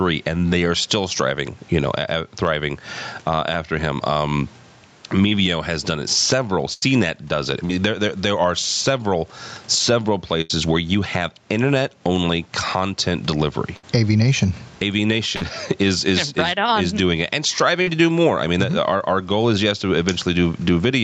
and they are still striving, you know, a- a- thriving uh, after him. Um, Mevio has done it. Several CNET does it. I mean, there, there there are several several places where you have internet only content delivery. AV Nation. AV Nation is is right is, is, doing it and striving to do more. I mean, mm-hmm. our our goal is yes to eventually do do video.